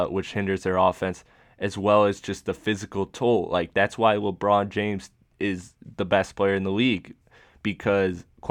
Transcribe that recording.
which hinders their offense as well as just the physical toll. Like that's why LeBron James is the best player in the league because